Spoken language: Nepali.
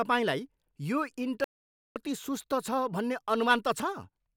तपाईँलाई यो इन्टरनेट कति सुस्त छ भन्ने अनुमान त छ?